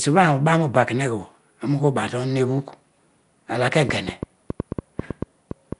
esoobho ani uba roba keheyh obho aro, ughi uba tohoh ebhugh talaka engene